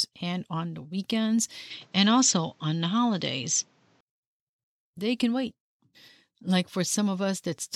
and on the weekends and also on the holidays. They can wait. Like for some of us that